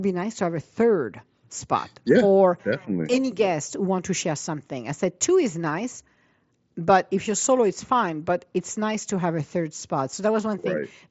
be nice to have a third spot yeah, for definitely. any guest who want to share something. I said two is nice, but if you're solo, it's fine. But it's nice to have a third spot. So that was one thing. Right.